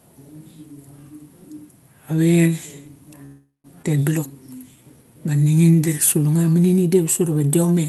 kave a tet silok maningin dira sulunge minin ide so rawe deo me